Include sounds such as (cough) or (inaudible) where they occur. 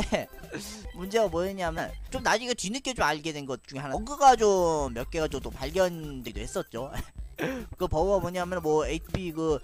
(laughs) 문제가 뭐였냐면은 좀 나중에 뒤늦게 좀 알게 된 것 중에 하나인데 버그가 좀 몇 개가 좀또 발견되기도 했었죠. (laughs) 그버그가 뭐냐면 뭐 HP 그